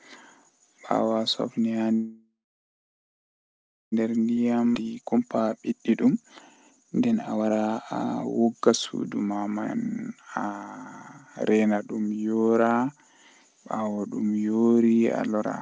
nden bawo julde sumai nden